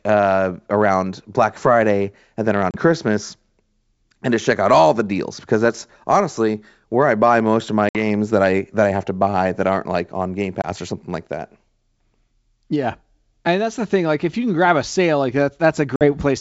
uh, around Black Friday and then around Christmas and just check out all the deals because that's honestly where I buy most of my games that I that I have to buy that aren't like on Game Pass or something like that. Yeah. And that's the thing, like if you can grab a sale, like that, that's a great place